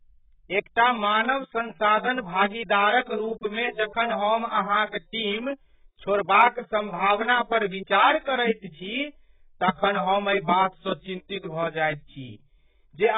एकटा मानव संसाधन भागीदारक रूपमे जखन हम अहाँक टीम छोड़बाक संभावना पर विचार करैत छी तखन हम एहि बातसँ चिन्तित भऽ जाइत छी जे